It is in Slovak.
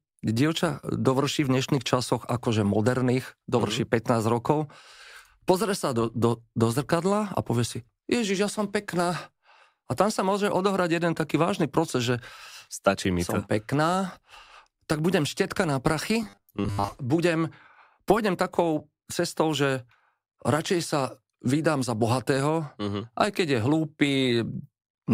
dievča dovrší v dnešných časoch akože moderných, dovrší uh-huh. Mhm. 15 rokov, pozrie sa do, do, do zrkadla a povie si, Ježiš, ja som pekná. A tam sa môže odohrať jeden taký vážny proces, že Stačí mi som to. pekná, tak budem štetka na prachy uh-huh. a budem, pôjdem takou cestou, že radšej sa vydám za bohatého, uh-huh. aj keď je hlúpy,